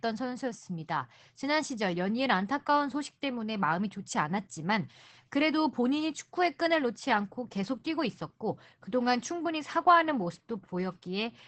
선수였습니다. 지난 시절 연일 안타까운 소식 때문에 마음이 좋지 않았지만 그래도 본인이 축구의 끈을 놓지 않고 계속 뛰고 있었고 그동안 충분히 사과하는 모습도 보였기에